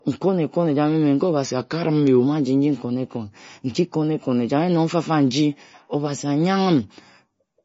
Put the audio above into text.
nkom ekon ejame, mme nga obazi akarim eyum aji nji akona-ekon. Nki kon ekon ejame, yen nong mfa-mfa nji, Obasi anyangh-m,